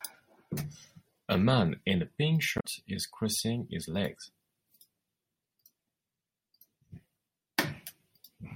A man in a pink shirt is crossing his legs.